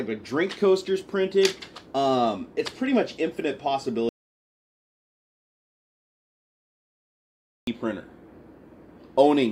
like the drink coasters printed. Um, it's pretty much infinite possibilities. printer? Owning